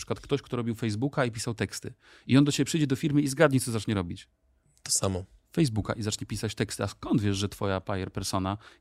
przykład ktoś, kto robił Facebooka i pisał teksty. I on do ciebie przyjdzie do firmy i zgadni, co zacznie robić. To samo. Facebooka i zacznie pisać teksty. A skąd wiesz, że twoja buyer persona